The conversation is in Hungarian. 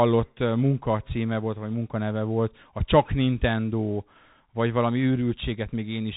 bevallott munka címe volt, vagy munkaneve volt, a csak Nintendo, vagy valami űrültséget még én is